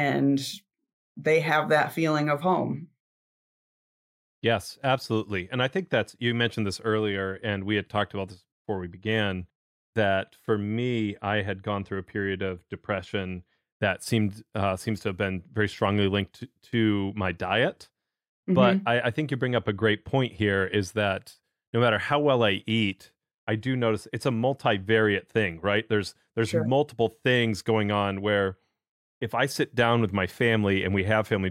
and they have that feeling of home Yes, absolutely. And I think that's, you mentioned this earlier, and we had talked about this before we began, that for me, I had gone through a period of depression that seemed uh, seems to have been very strongly linked to, to my diet. Mm-hmm. But I, I think you bring up a great point here is that no matter how well I eat, I do notice it's a multivariate thing, right? There's there's sure. multiple things going on where if I sit down with my family and we have family